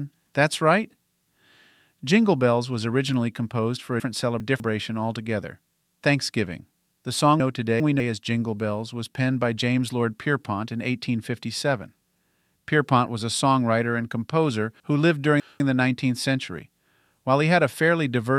That's right. Jingle Bells was originally composed for a different celebration altogether Thanksgiving. The song we know today as Jingle Bells was penned by James Lord Pierpont in 1857. Pierpont was a songwriter and composer who lived during the 19th century. While he had a fairly diverse